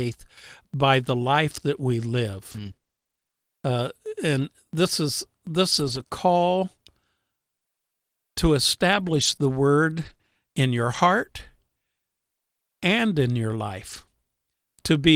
faith by the life that we live. Mm. Uh, and this is this is a call to establish the word in your heart and in your life, to